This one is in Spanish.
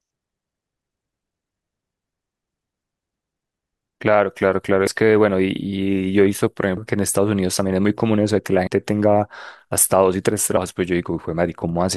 Claro, claro, claro. Es que, bueno, y, y yo he visto, por ejemplo, que en Estados Unidos también es muy común eso de que la gente tenga hasta dos y tres trabajos. Pues yo digo, fue madre, ¿cómo hacen?